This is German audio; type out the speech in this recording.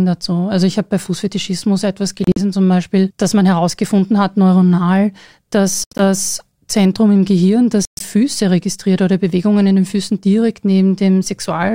dazu. Also ich habe bei Fußfetischismus etwas gelesen, zum Beispiel, dass man herausgefunden hat, neuronal, dass das Zentrum im Gehirn, das die Füße registriert oder Bewegungen in den Füßen direkt neben dem